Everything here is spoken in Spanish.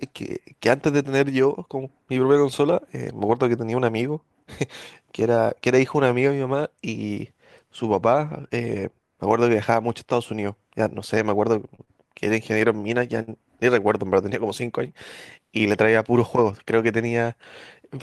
que, que antes de tener yo como mi propia consola, eh, me acuerdo que tenía un amigo que era, que era hijo de un amigo de mi mamá y su papá, eh, me acuerdo que viajaba mucho a Estados Unidos, ya no sé, me acuerdo que era ingeniero en minas, ya ni recuerdo, pero tenía como cinco años, y le traía puros juegos, creo que tenía de-